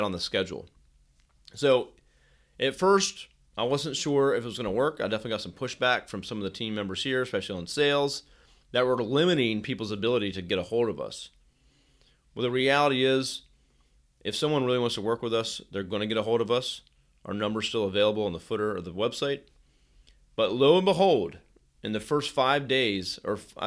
on the schedule. So at first I wasn't sure if it was going to work. I definitely got some pushback from some of the team members here, especially on sales, that were limiting people's ability to get a hold of us. Well, the reality is if someone really wants to work with us, they're going to get a hold of us. Our number's still available on the footer of the website. But lo and behold, in the first five days or f- uh,